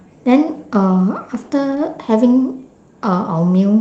then uh after having uh our meal